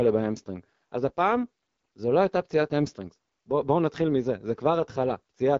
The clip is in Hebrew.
האלה באמסטרינג. אז הפעם, זו לא הייתה פציעת אמסטרינג, בוא, בואו נתחיל מזה, זה כבר התחלה, פציעת